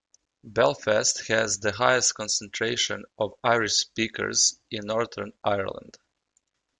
Belfast has the highest concentration of Irish speakers in Northern Ireland.